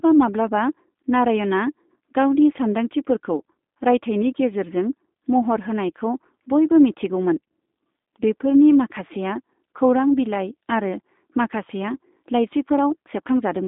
माब्लाबा नारायणआ गावनि सानदांथिफोरखौ रायथायनि गेजेरजों महर होनायखौ बयबो मिथिगौमोन, बेफोरनि माखासेआ खौरां बिलाइ आरो माखासेआ लाइसिफोराव सेबखांजादोंमोन,